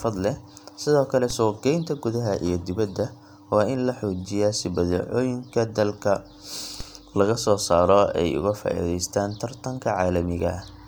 leh. Sidoo kale, suuq-geynta gudaha iyo dibadda waa in la xoojiyaa si badeecooyinka dalka laga soo saaro ay uga faa’iidaystaan tartanka caalamiga ah.